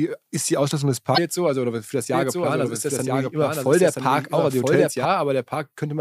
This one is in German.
ist die Auslastung des Parks jetzt so? Also oder für das Jahr geplant? Also ist das dann wirklich immer voll der Park auch? Also die Hotels ja, aber der Park könnte man